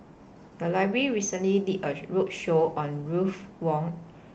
The Library recently did A roadshow on Ruth Wong